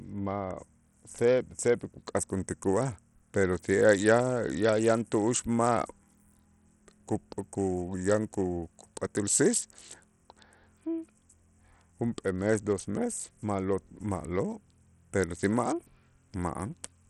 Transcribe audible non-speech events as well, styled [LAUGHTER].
ma' seeb' seeb' k'askuntik ub'aj, pero si hay ya ya- yan tu'ux ma' ku- ku yan ku- kupat'äl siis [NOISE] junp'ee mes, dos mes ma'lo' ma'lo', pero si ma'an ma'an.